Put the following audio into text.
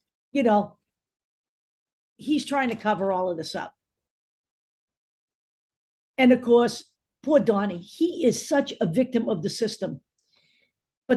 you know, he's trying to cover all of this up. And of course, poor Donnie, he is such a victim of the system. But